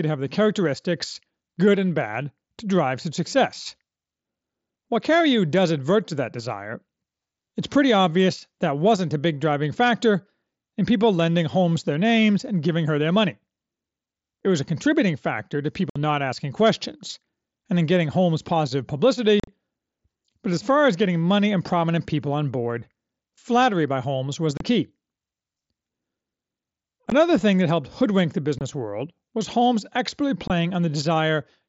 to have the characteristics, good and bad, to drive to success. While Carreyrou does advert to that desire, it's pretty obvious that wasn't a big driving factor and people lending Holmes their names and giving her their money. It was a contributing factor to people not asking questions and in getting Holmes positive publicity. But as far as getting money and prominent people on board, flattery by Holmes was the key. Another thing that helped hoodwink the business world was Holmes expertly playing on the desire